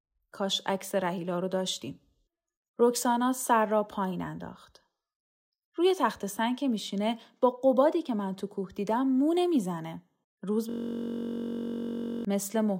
کاش عکس رهیلا رو داشتیم. رکسانا سر را پایین انداخت. روی تخت سنگ که میشینه با قبادی که من تو کوه دیدم مو نمیزنه. روز مثل مهره